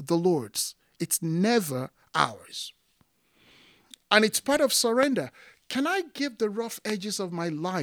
the Lord's, it's never ours. And it's part of surrender. Can I give the rough edges of my life